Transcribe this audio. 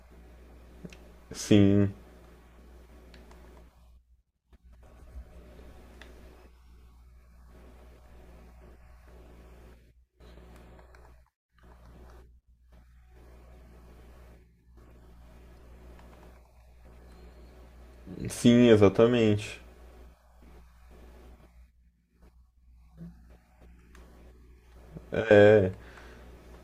Sim, sim, exatamente. É,